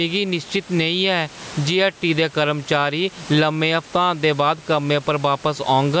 मिगी निश्चत नेईं ऐ जे हट्टी दे कर्मचारी लम्मे हफ्तांत दे बाद कम्मै पर बापस औङन